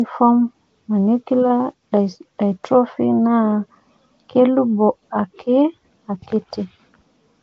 macular dystrophy naa kebulu ake akiti